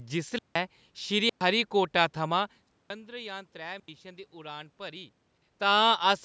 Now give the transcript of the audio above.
जिसलै श्रीहरिकोटा थमां चंद्रयान-त्रै मिशन दी उड़ान भरी तां अस